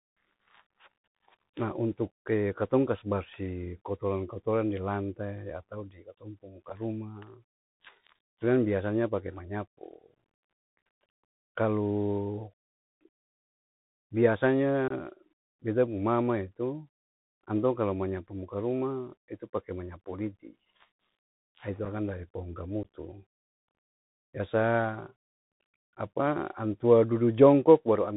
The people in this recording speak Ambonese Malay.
nah, untuk katong kas barsi kotoran-kotoran di lante atau di katong pung muka ruma, kan biasanya pake manyapu, kalu biasanya beta pung mama itu, antua kalo manyapu muka ruma, itu pake manyapu lidi, itu akang dari pohong gamutu, bias antua dudu jongkok, baru